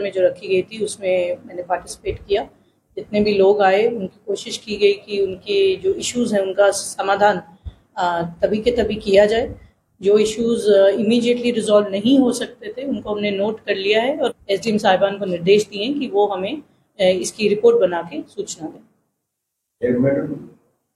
में जो रखी गई थी उसमें मैंने पार्टिसिपेट किया जितने भी लोग आए उनकी कोशिश की गई कि उनके जो इश्यूज़ हैं उनका समाधान तभी के तभी किया जाए जो इश्यूज़ इमीडिएटली रिजॉल्व नहीं हो सकते थे उनको हमने नोट कर लिया है और एस डी साहिबान को निर्देश दिए कि वो हमें इसकी रिपोर्ट बना के सूचना दें सरकार